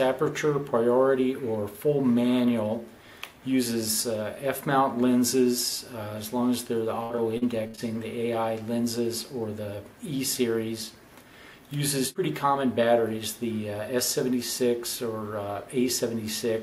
aperture, priority, or full manual. Uses uh, F-mount lenses, uh, as long as they're the auto-indexing, the AI lenses or the E-series. Uses pretty common batteries, the uh, S76 or uh, A76,